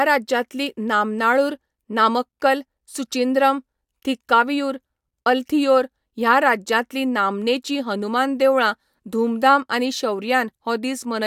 राज्यांतलीं नामनाळूर, नामक्कल, सुचिंद्रम, थ्रिक्कावियूर, अलथियोर ह्या राज्यांतलीं नामनेचीं हनुमान देवळां धूमधाम आनी शौर्यान हो दीस